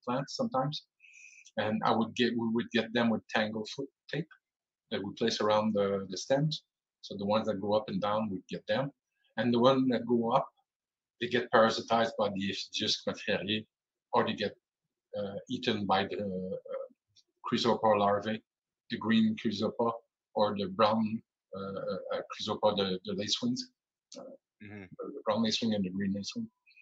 plants sometimes, and I would get we would get them with tangle foot tape that we place around the, the stems. So the ones that go up and down, we get them, and the ones that go up, they get parasitized by the disc materie, or they get uh, eaten by the uh, Chrysoperla larvae the green Chrysopa or the brown uh, uh, uh Chrysopa, the, the lacewings, uh, mm -hmm. the, brown lacewing and the green lacewing.